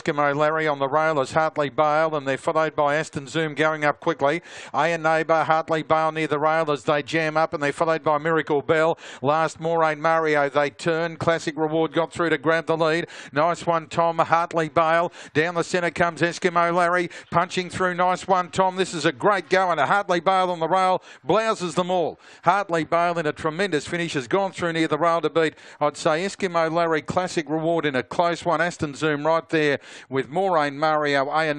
Eskimo Larry on the rail as Hartley Bale, and they're followed by Aston Zoom going up quickly. A Neighbour, Hartley Bale near the rail as they jam up, and they're followed by Miracle Bell. Last, Moraine Mario, they turn. Classic Reward got through to grab the lead. Nice one, Tom. Hartley Bale. Down the centre comes Eskimo Larry, punching through. Nice one, Tom. This is a great go, and a Hartley Bale on the rail blouses them all. Hartley Bale in a tremendous finish has gone through near the rail to beat, I'd say, Eskimo Larry. Classic Reward in a close one. Aston Zoom right there with Moraine Mario, A and